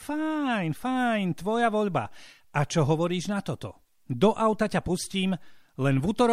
Fajn, fajn, tvoja voľba. A čo hovoríš na toto? Do auta ťa pustím len v